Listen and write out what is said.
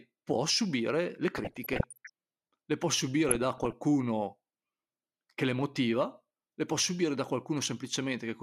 può subire le critiche. Le può subire da qualcuno che le motiva, le può subire da qualcuno semplicemente che